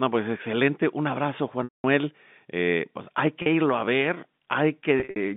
No, pues excelente. Un abrazo, Juan Manuel. Eh, pues hay que irlo a ver, hay que